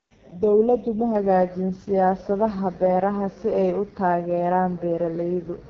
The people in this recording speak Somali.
Dawladdu ma hagaajin siyaasadaha beeraha si ay u taageeraan beeralayda.